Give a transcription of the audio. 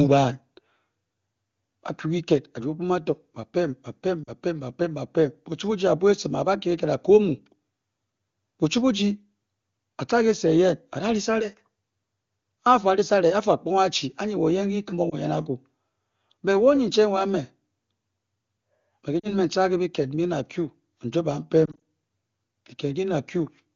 mu gbad. a kyu ke kiked a jua ogbuma bato. ba pem. ba pem. pem. ba pem. ba pem. buchukwu bu jyi a bua esim a ba kye kiked a koo omu. budu bu jyi atca kese eyen a da ri sare a a fu a a ri sare. a fu kpong achi anyi wo yen ke kikim owo yen akwu bot wo onyicheng wa me. me ki n-tca ke biked mbe n da kyu n jwo bampem. kiked nki mda kyu